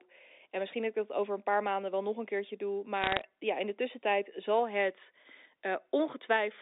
En misschien dat ik dat over een paar maanden wel nog een keertje doe. Maar ja, in de tussentijd zal het eh, ongetwijfeld